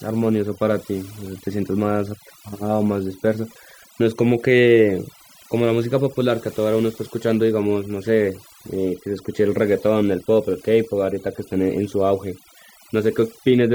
armonioso para ti, o sea, te sientes más relajado, más disperso. No es como que, como la música popular que a toda hora uno está escuchando, digamos, no sé, eh, que se escuche el reggaetón, el pop, el K-pop, ahorita que están en, en su auge. No sé qué opinas de